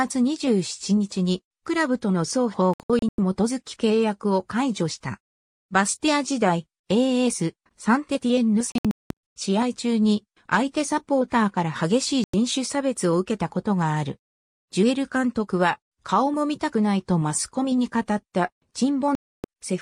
月27日にクラブとの双方合意に基づき契約を解除した。バスティア時代、AS、サンテティエンヌ戦で、試合中に相手サポーターから激しい人種差別を受けたことがある。ジュエル監督は、顔も見たくないとマスコミに語った、チンボンセ